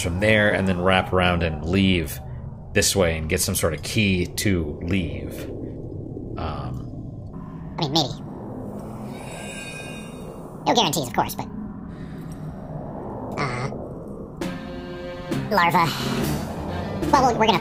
from there and then wrap around and leave this way and get some sort of key to leave. Um, I mean, maybe. No guarantees, of course, but uh, larva. Well, we'll we're gonna